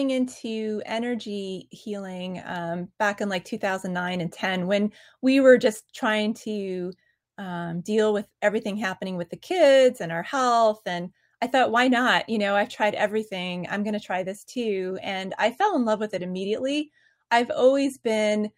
into energy healing um, back in like 2009 and 10 when we were just trying to um, deal with everything happening with the kids and our health. And I thought, why not? You know, I've tried everything. I'm going to try this too. And I fell in love with it immediately. I've always been.